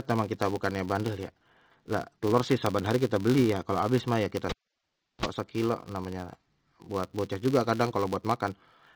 dah memang kita bukannya bandel ya lah telur sih saban kita beli ya, kalau habis mah ya kita sekilo namanya buat bocah juga kadang kalau buat makan